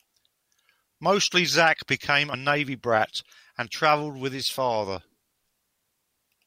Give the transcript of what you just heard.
Mostly Zack became a Navy brat and travelled with his father.